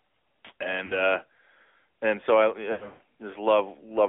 and uh, and so I, you know, just love love